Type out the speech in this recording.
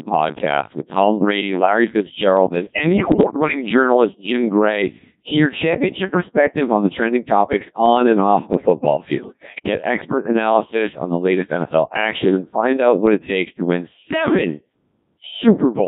podcast with Tom Brady, Larry Fitzgerald, and Emmy Award winning journalist Jim Gray. Hear championship perspective on the trending topics on and off the football field. Get expert analysis on the latest NFL action and find out what it takes to win seven Super Bowl